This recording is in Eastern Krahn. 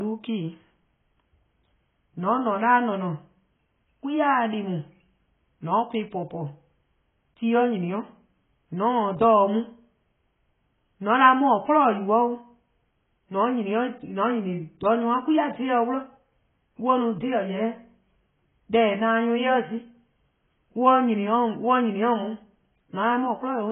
:po :pooo: :mor ti nyni 'o :mor :on taa dha mu :mor :on 'da 'mor 'kwi'nehbo:-yu 'o :mor :on nyni 'o :dha nyor+-a 'kwi-a dhe-a dih an mu 'zorn 'si-: 'de deh :eh na-dih-a nyor+ eh 'ye zi, :mor on 'nyni-dih on, :mor :on 'da 'mor 'kwi'nehbo:yu: 'o, :yee'